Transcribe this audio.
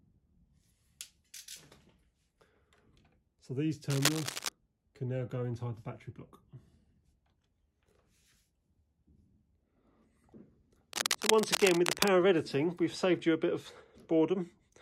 So these terminals can now go inside the battery block. So once again, with the power editing, we've saved you a bit of boredom.